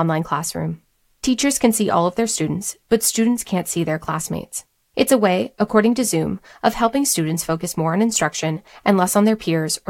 online classroom. Teachers can see all of their students, but students can't see their classmates. It's a way, according to Zoom, of helping students focus more on instruction and less on their peers or